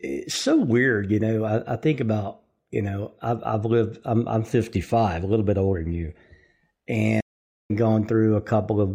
it's so weird, you know. I, I think about you know I've, I've lived I'm I'm 55, a little bit older than you, and gone through a couple of